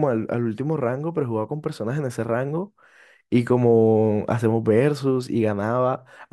al, al último rango, pero he jugado con personas en ese rango y como hacemos versus y ganaba,